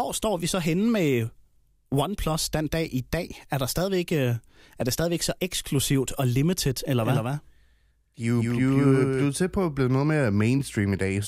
hvor står vi så henne med OnePlus den dag i dag? Er, der stadigvæk, øh, er det stadigvæk så eksklusivt og limited, eller hvad? de er jo blevet, blevet tæt på blive noget mere mainstream i dag,